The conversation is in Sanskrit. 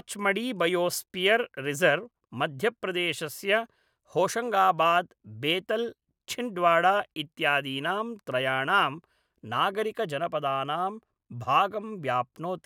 पच्मढ़ीबयोस्पियर् रिसर्व्, मध्यप्रदेशस्य होशंगाबाद्, बेतल्, छिन्द्वाड़ा इत्यादीनां त्रयाणां नागरिकजनपदानां भागं व्याप्नोति।